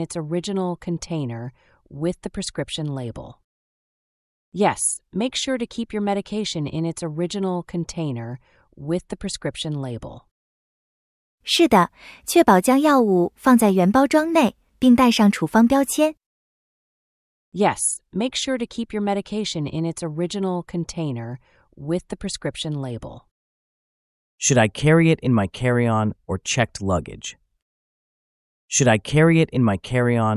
its original container with the prescription label. Yes, make sure to keep your medication in its original container with the prescription label. 是的，确保将药物放在原包装内，并带上处方标签。Yes, make sure to keep your medication in its original container with the prescription label. Should I carry it in my carry-on or checked luggage? Should I carry it in my carry-on